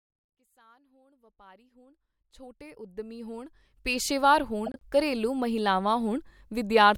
ਕਿਸਾਨ ਹੋਣ, ਵਪਾਰੀ ਹੋਣ, ਛੋਟੇ ਉੱਦਮੀ ਹੋਣ, ਪੇਸ਼ੇਵਾਰ ਹੋਣ, ਘਰੇਲੂ ਮਹਿਲਾਵਾਂ ਹੋਣ, ਵਿਦਿਆਰਥੀ